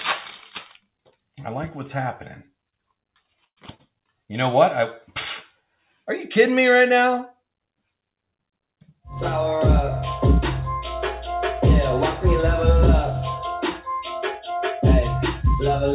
I like what's happening. You know what? I. Pff, are you kidding me right now? up. Yeah, watch me level up. Hey, level